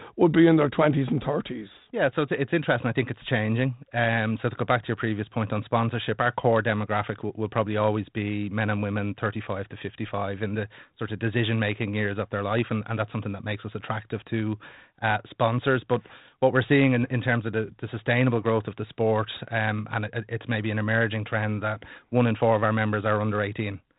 would be in their twenties and thirties? Yeah, so it's, it's interesting. I think it's changing. Um, so to go back to your previous point on sponsorship, our core demographic will, will probably always be men and women thirty-five to fifty-five in the sort of decision-making years of their life life, and, and that's something that makes us attractive to uh, sponsors. But what we're seeing in, in terms of the, the sustainable growth of the sport, um, and it, it's maybe an emerging trend that one in four of our members are under 18.